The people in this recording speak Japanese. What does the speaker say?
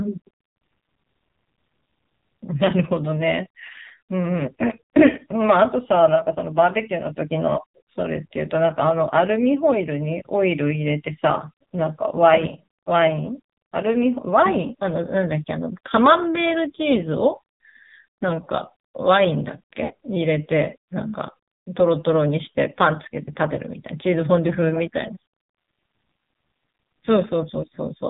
ん、なるほどね。うんうん。まあ、あとさ、なんかそのバーベキューの時のそれっていうと、なんかあのアルミホイルにオイル入れてさ、なんかワイン、ワイン、アルミホ、ワイン、あの、なんだっけ、あの、カマンベールチーズを、なんかワインだっけ入れて、なんかトロトロにしてパンつけて食べるみたいな、チーズフォンデュ風みたいな。そうそうそうそうそ